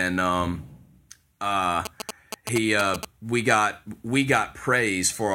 um uh he uh we got we got praise for